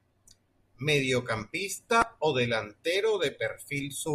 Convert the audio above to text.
Mediocampista o delantero de perfil